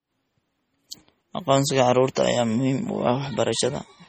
Aqoonsiga carruurta ayaa muhiim u ah waxbarashada.